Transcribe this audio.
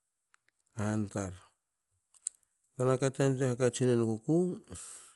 han tar. Tanakate yantuei hakatsin enuguku